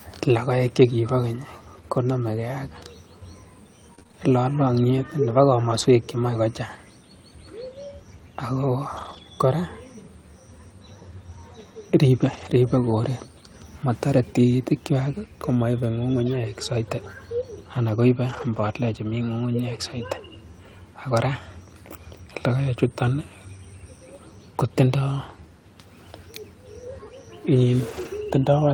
Logoek chekibo keny konamekei ak lalangiet nebo komaswek chemae kochang ako kora ripei koret matarei tigikwai komaipei ngungunyek soiti anan koipe mboleek chemi ngunguyek soiti, kora logoechuto kotindoi kora